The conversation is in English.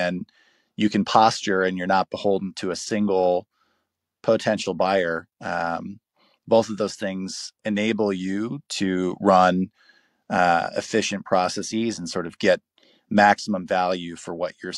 can you can posture and you're not beholden to a single potential buyer. Um, both of those things enable you to run uh, efficient processes and sort of get maximum value for what you're